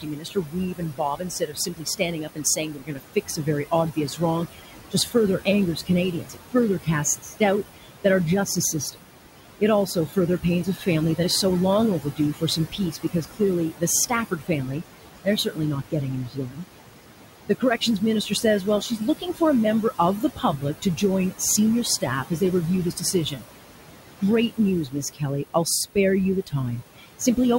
minister weave and bob instead of simply standing up and saying they're going to fix a very obvious wrong just further angers Canadians. It further casts doubt that our justice system it also further pains a family that is so long overdue for some peace because clearly the Stafford family, they're certainly not getting any healing. The corrections minister says, well, she's looking for a member of the public to join senior staff as they review this decision. Great news, Miss Kelly. I'll spare you the time. Simply